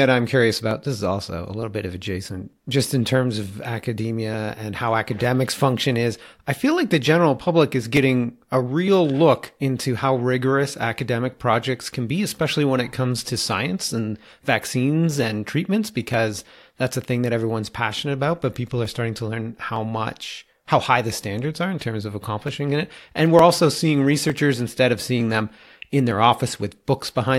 that i'm curious about this is also a little bit of adjacent just in terms of academia and how academics function is i feel like the general public is getting a real look into how rigorous academic projects can be especially when it comes to science and vaccines and treatments because that's a thing that everyone's passionate about, but people are starting to learn how much how high the standards are in terms of accomplishing it. And we're also seeing researchers instead of seeing them in their office with books behind